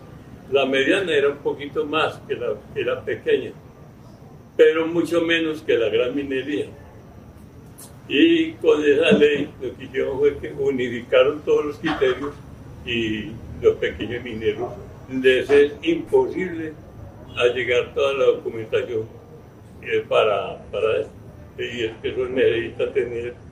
La mediana era un poquito más que la, pequeña, pero mucho menos que la gran minería. Y con esa ley lo que hicieron fue que unificaron todos los criterios y los pequeños mineros les es imposible a llegar toda la documentación eh, para, para esto y es que eso necesita tener